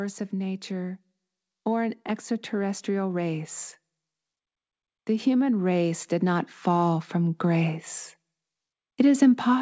of nature, or an extraterrestrial race. The human race did not fall from grace. It is